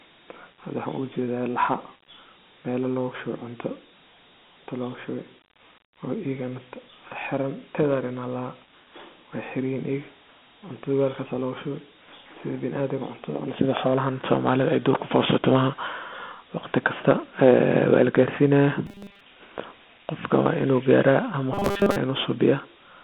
e waxan u jeeda laxa meela loga shubay cunta e loga shubay cunta walka aya logashubay sida xolahan Somalida e duurka joga maaha waqti kasta walaga garsiina qofka wa inu gara howsha subiya